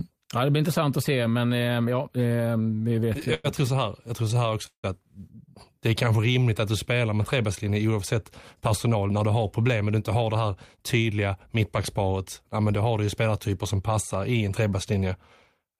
Ja, det blir intressant att se, men ehm, ja, ehm, vi vet ju. Jag tror så här, jag tror så här också att det är kanske rimligt att du spelar med trebackslinje oavsett personal när du har problem och du inte har det här tydliga mittbacksparet. Ja, men då har du ju spelartyper som passar i en trebackslinje